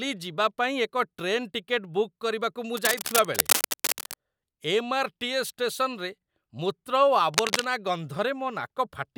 ଯିବା ପାଇଁ ଏକ ଟ୍ରେନ୍ ଟିକେଟ୍‌ ବୁକ୍ କରିବାକୁ ମୁଁ ଯାଇଥିଲାବେଳେ, ଏମ୍.ଆର୍.ଟି.ଏସ୍. ଷ୍ଟେସନରେ ମୂତ୍ର ଓ ଆବର୍ଜନା ଗନ୍ଧରେ ମୋ ନାକ